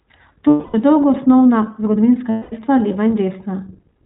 To že dolgo osnovna zgodovinska dejstva, leva in desna.